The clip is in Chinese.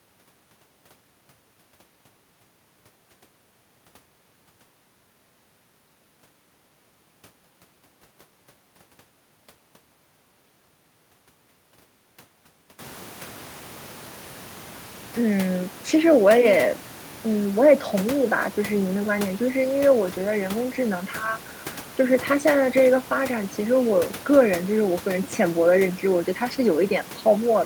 嗯，其实我也，嗯，我也同意吧，就是您的观点，就是因为我觉得人工智能它，就是它现在这一个发展，其实我个人就是我个人浅薄的认知，我觉得它是有一点泡沫